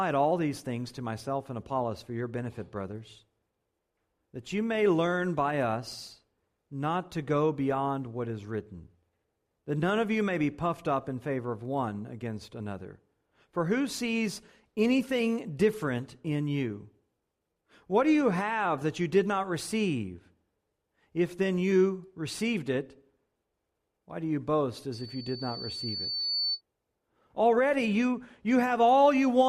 all these things to myself and Apollos for your benefit, brothers, that you may learn by us not to go beyond what is written, that none of you may be puffed up in favor of one against another. For who sees anything different in you? What do you have that you did not receive? If then you received it, why do you boast as if you did not receive it? Already you, you have all you